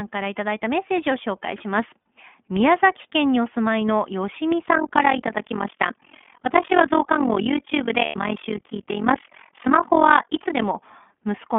んからいただいたメッセージを紹介します。宮崎県にお住まいのよしみさんからいただきました。私は増刊号 YouTube で毎週聞いています。スマホはいつでも息子